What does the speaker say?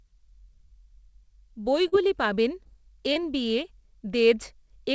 বইগুলি পাবেন N B A, there's,